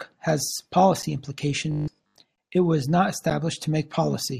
has policy implications, it was not established to make policy.